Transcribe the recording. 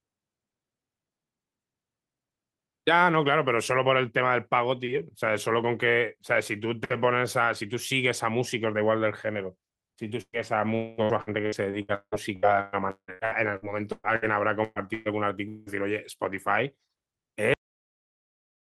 Ya, no, claro, pero solo por el tema del pago, tío. O sea, solo con que, o sea, si tú te pones a, si tú sigues a músicos de igual del género, si tú sigues a músicos o a gente que se dedica a la música de alguna manera, en algún momento alguien habrá compartido algún artículo decir, oye, Spotify es